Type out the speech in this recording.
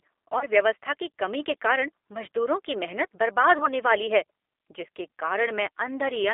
और व्यवस्था की कमी के कारण मजदूरों की मेहनत बर्बाद होने वाली है जिसके कारण मैं अंदर ही